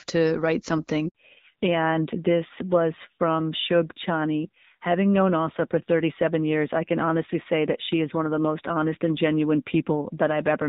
to write something and this was from Sug Ciani. Having known Åsa for 37 years, I can honestly say that she is one of the most honest and genuine people that I've ever